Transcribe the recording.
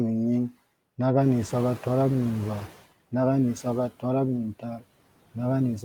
nu unyaa, unakka nu isɔkkatatɔrɔk nu ntaar, unakka nu